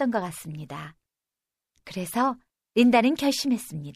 것 같습니다. 그래서 린다는 결심했습니다.